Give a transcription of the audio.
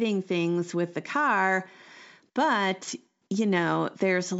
hitting things with the car, but you know, there's